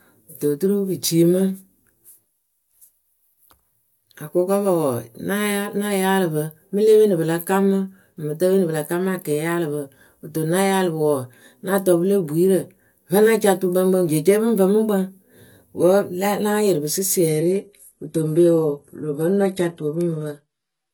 kɨto oturu pɨ cii mɨ,. Akʊkɔpǝ wɔɔ ŋ́ náa ŋ́ na yaalɨ pɨ mɨ lee peni pɨ la kaŋ mɨ lǝ̌ tǝ peni pɨ la kaŋ mɨ akɛɛyaalɨpǝ, kɨto ŋ́ na yaalɨ pɨ wɔɔ ŋ́ na tɔ ɨle bwiirǝ. Vǝ́ ŋ́ na ca tuu kpɛŋkpɛŋ jece ǝ pɨ ŋ pǝ mɨ kpǝŋ wǝ́ ŋ na náa yɩrɩ pɨ sɩsiɛrɩ kɨto ŋpee wǝǝ ɨ vǝ́ na ca tuwǝ pɨ ŋ mɨ pǝ.